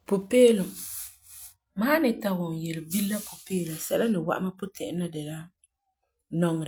Pupeelum, mam san ni ta wum yelebire la pupeelum, sɛla n ni wa'am mam puti'irɛ na de la nɔŋerɛ